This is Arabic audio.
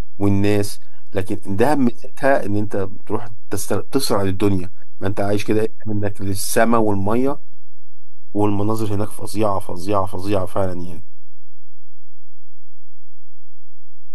والناس لكن دهب ميزتها ان انت بتروح تستر... تفصل عن الدنيا ما انت عايش كده منك للسما والميه والمناظر هناك فظيعه فظيعه فظيعه فعلا يعني